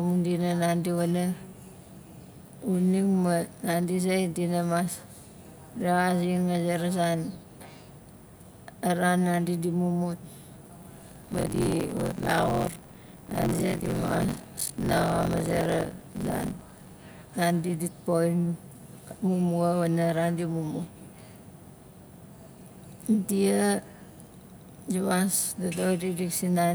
mu dina nandi wana xuning ma nandi zait dina mas rexazing a zera zan a ran nandi di mumut madi wat laxur nandi zait dimas sa- naxam a zera zan nandi dit poxin mumua wana a ran di mumut dia dimas dodor dikdik